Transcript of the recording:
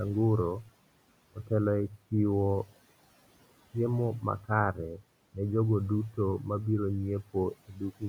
anguro otelo e i chiwo chiemo makare ne jogo duto mabiro nyiepo e